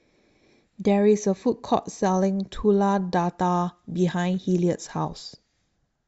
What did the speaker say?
There IS A Food Court Selling Telur Dadah behind Hilliard's House